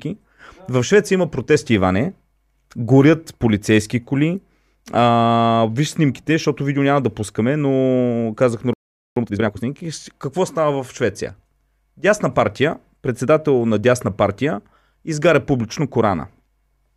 В Швеция има протести, Иване. Горят полицейски коли. А, виж снимките, защото видео няма да пускаме, но казах на румата да избере няколко снимки. Какво става в Швеция? Дясна партия, председател на дясна партия, изгаря публично Корана.